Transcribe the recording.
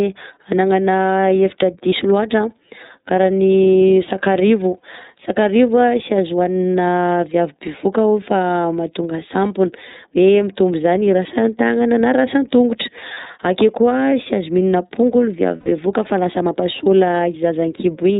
anagnana hevitra diso loatra an karan'ny sakarivo sakarivo tsy azo hohanina viavy bivoka hono fa mahatonga sampona hoe mitombo zany rantsan-tagnana na rantsan-tongotra, akeo koà tsy azo miinana pongy hono viavy bevoka fa lasa mampa saola i zaza an-kibo igny.